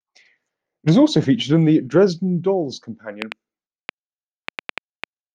It was also featured in "The Dresden Dolls Companion".